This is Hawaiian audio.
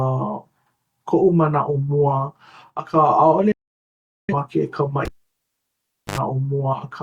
koʻu manaʻo mua akā ʻaʻale makemake ka maʻi manaʻo mua akā